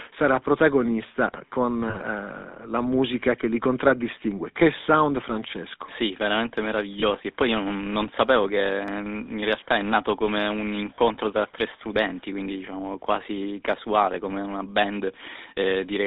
sarà protagonista con eh, la musica che li contraddistingue. Che sound Francesco! Sì, veramente meravigliosi. E poi io non, non sapevo che mm, in realtà è nato come un incontro tra tre studenti, quindi diciamo quasi casuale, come una band eh, di